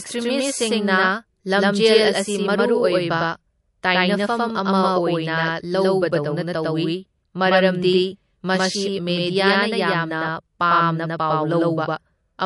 ꯑꯦꯛꯁꯇ꯭ꯔꯤꯃꯤꯁꯠꯁꯤꯡꯅ ꯂꯝꯖꯦꯜ ꯑꯁꯤ ꯃꯔꯨꯑꯣꯢꯕ ꯇꯥꯢꯅꯐꯝ ꯑꯃ ꯑꯣꯏꯅ ꯂꯧꯕꯗꯧꯅ ꯇꯧꯢ, ꯃꯔꯝꯗꯤ ꯃꯁꯤ ꯃꯦꯗꯤꯌꯥꯅ ꯌꯥꯝꯅ ꯄꯥꯝꯅ ꯄꯥꯎ ꯂꯧꯕ,